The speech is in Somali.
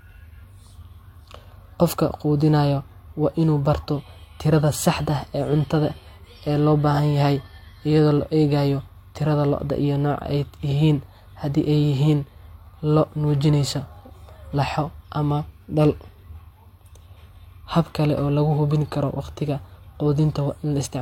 Qofka quudinaya waa inuu barto tirada saxda ah ee cunto ee loo baahan yahay, iyadoo loo eegayo tirada lo’da iyo nooca ay yihiin – haddii ay yihiin lo’ nuujinaysa, laxo, ama dhal. Hab kale oo lagu hubin karo waqtiga quudinta waa in la